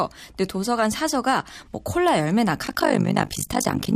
근데 도서관 사서가 뭐 콜라 열매나 카카오 열매나 비슷하지 않겠냐